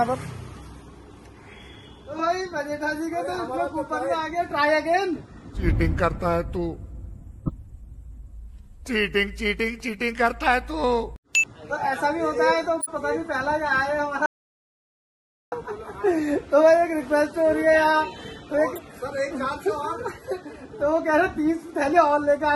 पर तो भाई बजेठा जी के तो कूपन तो में आगे ट्राई अगेन चीटिंग करता है तू चीटिंग चीटिंग चीटिंग करता है तू तो ऐसा भी होता है तो मैं पता नहीं पहला क्या आया हमारा तो भाई एक रिक्वेस्ट हो रही है यार तो एक सर एक और तो वो कह रहे तीस पहले और लेकर